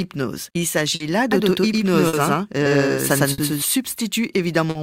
d'hypnose. Il s'agit là d'auto-hypnose. Hein. ça ne se substitue évidemment